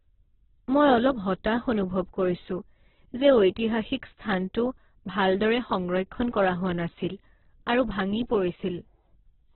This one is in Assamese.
মই অলপ হতাশ অনুভৱ কৰিছো যে ঐতিহাসিক স্থানটো ভালদৰে সংৰক্ষণ কৰা হোৱা নাছিল আৰু ভাঙি পৰিছিল।